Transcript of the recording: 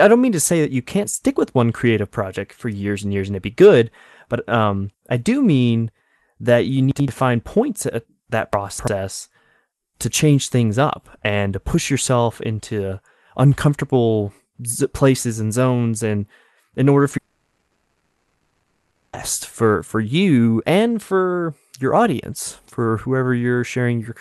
I don't mean to say that you can't stick with one creative project for years and years and it be good but um, i do mean that you need to find points at that process to change things up and to push yourself into uncomfortable places and zones and in order for best for for you and for your audience for whoever you're sharing your